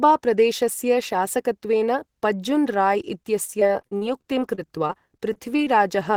प्रदेशस्य शासकत्वेन पज्जुन् राय् इत्यस्य नियुक्तिं कृत्वा पृथ्वीराजः